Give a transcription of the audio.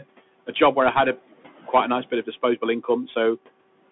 a job where I had a quite a nice bit of disposable income. So,